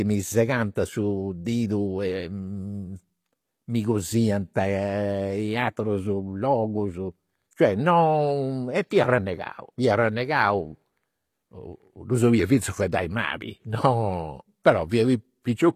mi segant su didu e mi cosiant in aterus logus. Cioè non, e fia arrennegau, fia arrennegau, ddus 'olia finzas fueddai mali. Però fia piciocheddu,